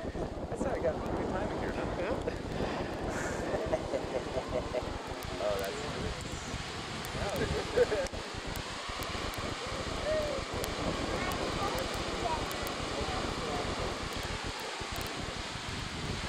said I got a good timing here, huh? Yeah. oh, that's... Nice. Wow.